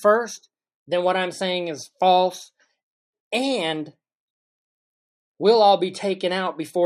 first, then what I'm saying is false and we'll all be taken out before